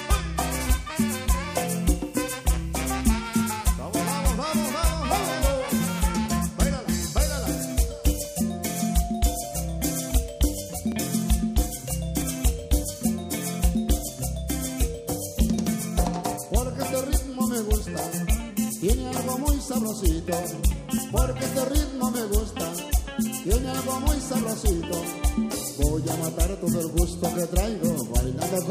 gusta, tiene algo muy sabrosito. Voy a matar todo el gusto que traigo, bailando